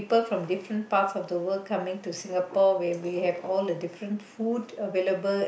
people from different parts of the world coming to Singapore where we have all the different food available